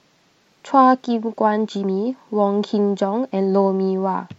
Chua Gim Guan Jimmy Wong Kin Jong and Lou Mee Wah